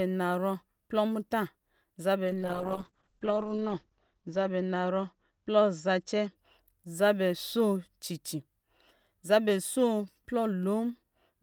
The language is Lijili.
naarɔ plɔ muta, zabɛ naarɔ plɔ runɔ, zabɛ naarɔ plɔ zacɛ, zabɛ aso cɛɛ, zabɛ so plɔ lo,